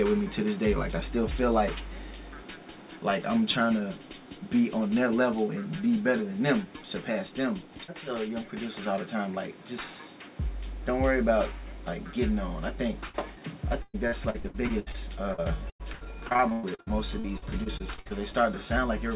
that with me to this day. Like I still feel like like I'm trying to be on their level and be better than them, surpass them. I tell young producers all the time, like just don't worry about like getting on. I think I think that's like the biggest uh, problem with most of these producers because they start to sound like